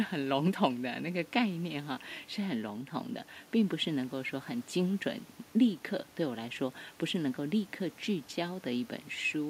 很笼统的。那个概念哈，是很笼统的，并不是能够说很精准、立刻对我来说不是能够立刻聚焦的一本书。